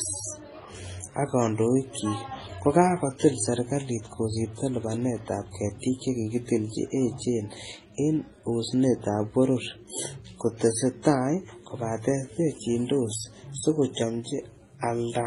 ak kondoikchik, ko kakotil serkalit kosibto lipanet ab ketik che kikitil che echen en osnotab boror kotese tai kobaten terchindos sikochomchi